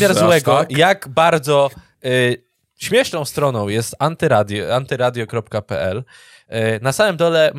na złego, tak? jak bardzo y, śmieszną stroną jest antyradio, antyradio.pl. Y, e, na samym dole